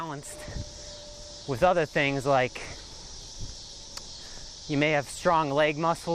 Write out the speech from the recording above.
balanced with other things like you may have strong leg muscles